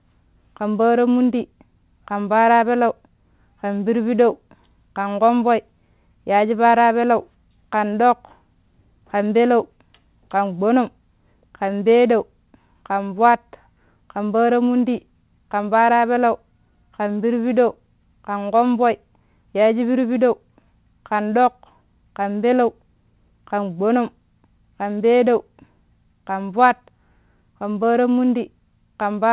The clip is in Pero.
kan paran mundi, kan para peleu, kan pidipidau, kan komvoi yaaji perapeleu, kan dok, kan peleu, kan gbonong ,kan peedau kan fwet, kan peranmundi, kan pera peleu, kan pidi pidau, kan komvoi, yaaji pidi pidau, kan dok, kan peleu, kan gbonong, kan peedau, kan fwet, kan peran mundi, kan